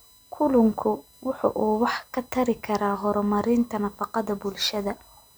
Kalluunku waxa uu wax ka tari karaa horumarinta nafaqada bulshada.